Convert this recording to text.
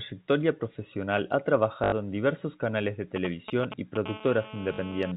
trayectoria profesional ha trabajado en diversos canales de televisión y productoras independientes.